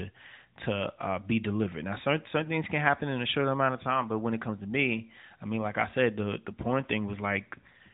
to uh, be delivered. Now, certain, certain things can happen in a short amount of time, but when it comes to me, I mean, like I said, the the porn thing was like